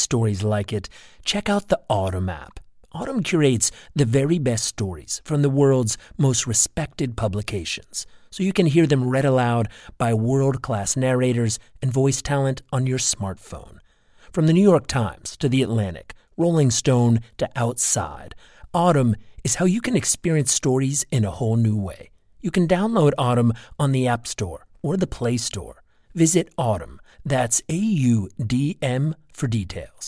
stories like it, check out the Audm app. Audm curates the very best stories from the world's most respected publications, so you can hear them read aloud by world class narrators and voice talent on your smartphone. From the New York Times to The Atlantic, Rolling Stone to Outside, Audm is how you can experience stories in a whole new way. You can download Audm on the App Store or the Play Store. Visit Audm, that's A U D M, for details.